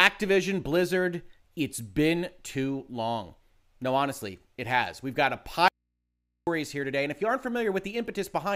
Activision Blizzard, it's been too long. No, honestly, it has. We've got a pileup stories here today. And if you aren't familiar with the impetus behind